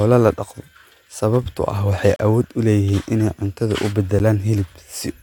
xoolo la dhaqdo, sababtoo ah waxay awood u leeyihiin inay cuntada u beddelaan hilib si